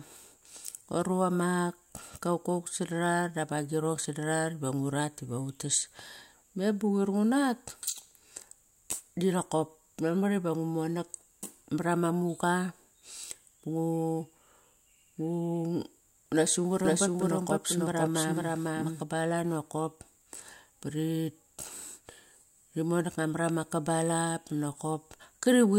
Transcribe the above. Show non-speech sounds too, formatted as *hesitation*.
*hesitation* ngua ru ama kaukau sarar dap ma girong sarar va ngurat iva utas. Me ba quir ngunat, dinokop memar iva ngu monak mara ma muga. Ngu *hesitation* nokosi ngu rangbat ba nokop samara ma kabala nokop bari monak nga mara ma kabala nakop. Kari quir